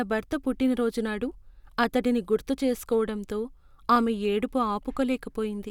భర్త పుట్టినరోజునాడు అతడిని గుర్తుచేసుకోవడంతో ఆమె ఏడుపు ఆపులేకపోయింది.